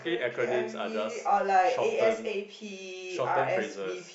acronym K_I_V or like A_S_A_P R_S_V_P